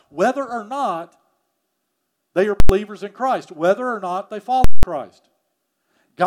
whether or not they are believers in Christ, whether or not they follow Christ.